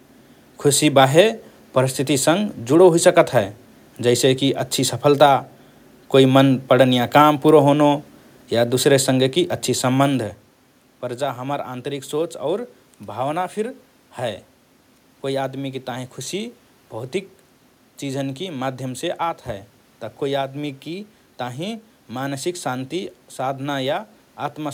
खुशी बाह्य परिस्थितिसँग जुडो हुइसकत हए, जैसेकि अच्छी सफलता, कोइ मन पडनिया काम पुरा होनो, या दुसरेसँगकि अच्छि सम्बन्ध । पर जा हमर आन्तरिक सोच और भावना फिर हए । कोइ आदमिकि ताहिँ खुशी भौतिक जिझन्कि माध्यमसे आत हए त कोइ आदमिकि ताहिँ मानसिक शान्ति, साधना या